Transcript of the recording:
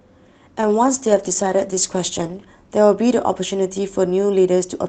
and once they have decided this question there will be the opportunity for new leaders to